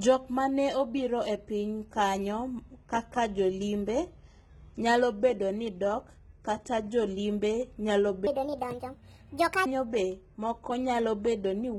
Jok mane obiro e piny kanyo kaka jolimbe nyalo bedo ni dok kata jolimbe nyalo bedo ni donjo . Jokanyo be moko nyalo bedo ni